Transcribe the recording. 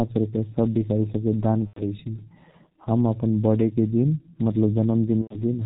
पाच रुपैया सब के दान करैसी हम अपना बर्थ्डै के दिन मतलब जनमंदिन दिन